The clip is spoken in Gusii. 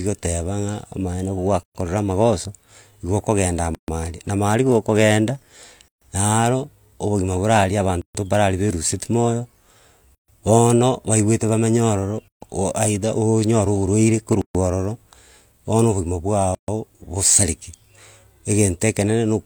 rigoteba ng'a amaene gwakorire amagoso igo okogenda ima aria. Na ime aria gokogenda, naaaro obogima bore aria abanto mbare baeruseti moyo, bono baigwete bamenye ororo o aidha onyore oborwaire korwa ororo bono obogima bwago bosareke. Egento ekenene na